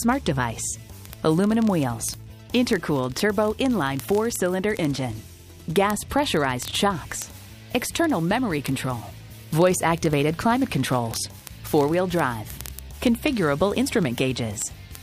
smart device, aluminum wheels, intercooled turbo inline four-cylinder engine, gas pressurized shocks, external memory control, voice-activated climate controls, four-wheel drive, configurable instrument gauges,